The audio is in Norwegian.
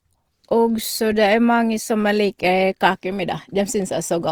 Og så det er mange som liker kaker mi, da, dem syns er så